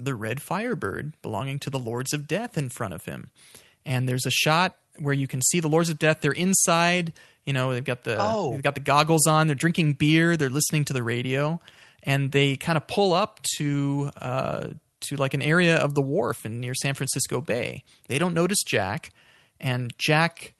the red Firebird belonging to the Lords of Death in front of him, and there's a shot where you can see the Lords of Death. They're inside. You know, they've got the oh. they've got the goggles on. They're drinking beer. They're listening to the radio, and they kind of pull up to uh, to like an area of the wharf and near San Francisco Bay. They don't notice Jack, and Jack,